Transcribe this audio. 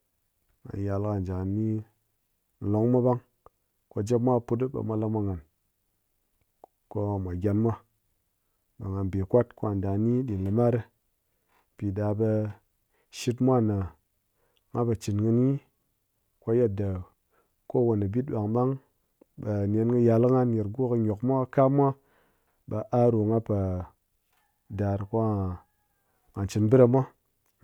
ɓe ngha be ka̱ da ni longmwa ɓang kɨ jap mwa puɗi ɓe mwa lamwa nghan komwa gyenmwa ɓe ngha be kwat kɨ gha da ni ɗin limar piɗaɓe shitmwa ne nghan pochin kini ko yedda kowae ɓit ɓang ɓang ɓe nen kɨ yal kɨ ngha ner go kɨ nyok mwa kɨ kammwa ɓe a’ ɗo ngha po dar ka̱ chin ɓiɗamwa